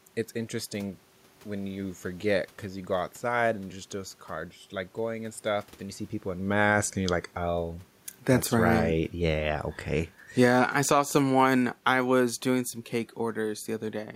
it's interesting when you forget because you go outside and just discouraged like going and stuff, but then you see people in masks and you're like, oh, that's, that's right. right. Yeah, okay. Yeah, I saw someone. I was doing some cake orders the other day,